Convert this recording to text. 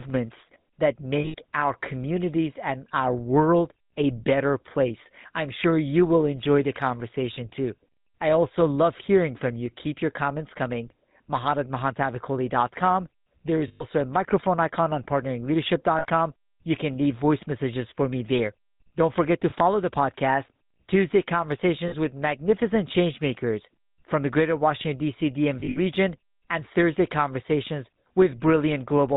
movements that make our communities and our world a better place. I'm sure you will enjoy the conversation too. I also love hearing from you. Keep your comments coming. Mahan at There is also a microphone icon on partneringleadership.com you can leave voice messages for me there. Don't forget to follow the podcast, Tuesday Conversations with Magnificent Changemakers from the Greater Washington, D.C. DMV region, and Thursday Conversations with Brilliant Global